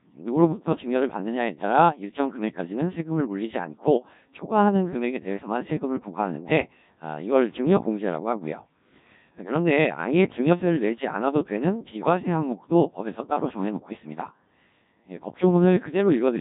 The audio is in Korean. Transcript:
누구로부터 증여를 받느냐에 따라 일정 금액까지는 세금을 물리지 않고 초과하는 금액에 대해서만 세금을 부과하는데 아, 이걸 증여공제라고 하고요. 그런데 아예 증여세를 내지 않아도 되는 비과세 항목도 법에서 따로 정해놓고 있습니다. 예, 법조문을 그대로